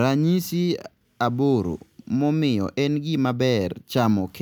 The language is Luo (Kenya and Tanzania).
ranyisi aboro momiyo en gimaber chamo